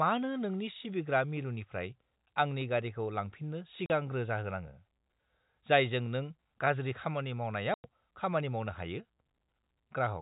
मानो नोंनि सिबिग्रा मिरुनिफ्राय आंनि गारिखौ लांफिननो सिगांग्रो जाहोनाङो, जायजों नों गाज्रि खामानि मावनायाव खामानि मावनो हायो? (ग्राहक)